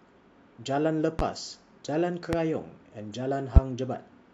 Jalan Lepas Jalan Kerayong and Jalan Hang Jebat